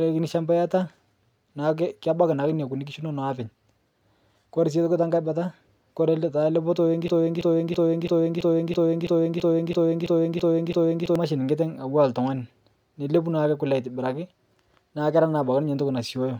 likai kini shampa iata naaku kebaki naake nenia kuni kishu aapeny kore sii otoki tankai bataa kore ale taa lepoto enkishu mashini nkiteng atuwaa ltungani nelepu naake kule aitibiraki naa keraa naa abaki ninye ntoki nasioyoo